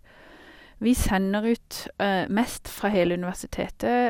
Vi sender ut mest fra hele universitetet.